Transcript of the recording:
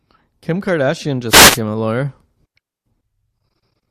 Kim Kardashian just became a lawyer,